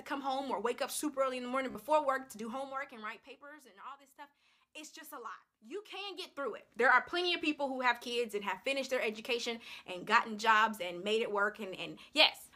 to come home or wake up super early in the morning before work to do homework and write papers and all this stuff. It's just a lot. You can get through it. There are plenty of people who have kids and have finished their education and gotten jobs and made it work and, and yes,